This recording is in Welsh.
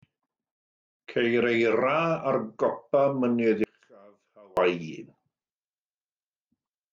Ceir eira ar gopa mynydd uchaf Hawaii.